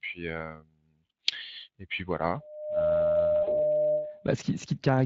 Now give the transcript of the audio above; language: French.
puis et puis voilà. Bah, ce, qui, te